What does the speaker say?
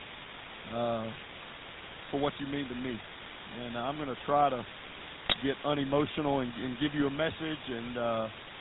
uh, for what you mean to me. And uh, I'm going to try to get unemotional and, and, give you a message, and, uh,